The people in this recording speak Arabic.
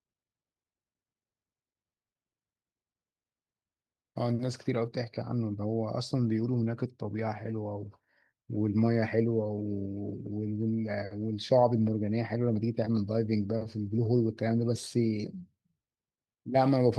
اه الناس كتير قوي بتحكي عنه ده هو اصلا بيقولوا هناك الطبيعة حلوة والميه حلوه و- وال- وال- والشعب المرجانيه حلوه لما تيجي تعمل دايفنج بقى في البلو هول والكلام ده بس لا ما انا